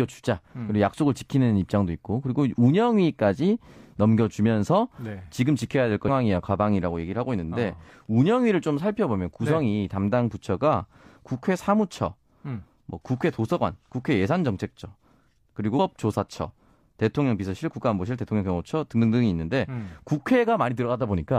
넘겨주자 음. 그리고 약속을 지키는 입장도 있고 그리고 운영위까지 넘겨주면서 네. 지금 지켜야 될 행황이야 가방이라고 얘기를 하고 있는데 아. 운영위를 좀 살펴보면 구성이 네. 담당 부처가 국회 사무처, 음. 뭐 국회 도서관, 국회 예산정책처 그리고 입법조사처 대통령 비서실, 국가안보실, 대통령 경호처 등등등이 있는데 음. 국회가 많이 들어가다 보니까